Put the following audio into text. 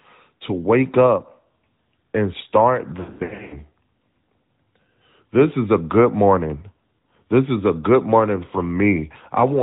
to wake up and start the day. This is a good morning. This is a good morning from me. I